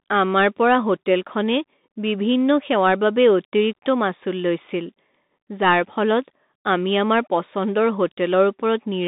আমাৰ পৰা হোটেলখনে বিভিন্ন সেৱাৰ বাবে অতিৰিক্ত মাচুল লৈছিল যাৰ ফলত আমি আমাৰ পচন্দৰ হোটেলৰ ওপৰত